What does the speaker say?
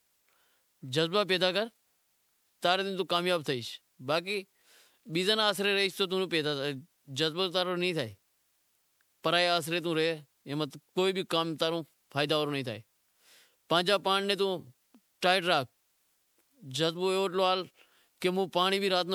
جذبا پیدا کر تاں رے توں کامیاب تھئیش باقی بیزاں رے آسرے رہیش تو توں کامیاب نیں تھیں، تاں رو جذبو نیں رہے، پرائے آسرے ماتھے توں رہیس کو بھی کام تاں رو فائدا واڑو نیں تھے، پانجے پ]انڑ نیں توں ٹائیٹ راکھ جذبو ایوو راکھ کہ ہوں پانڑی بھی رات رو